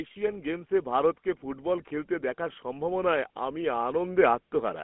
Asian গেমসে ভারতকে football খেলতে দেখার সম্ভাবনায় আমি আনন্দে আত্মহারা।